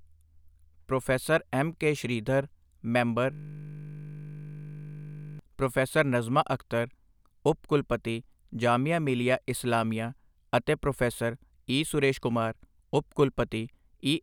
Pro M K Sridhar, member, professor Najma Akhtar, ਉਪ ਕੁਲਪਤੀ, ਜਾਮੀਆ ਮਿਲੀਆ ਇਸਲਾਮੀਆ ਅਤੇ ਪ੍ਰੋਫੈਸਰ ਈ. ਸੁਰੇਸ਼ ਕੁਮਾਰ, ਉਪ ਕੁਲਪਤੀ, ਈ